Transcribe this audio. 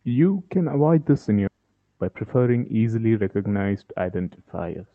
You can avoid this in your by preferring easily recognized identifiers.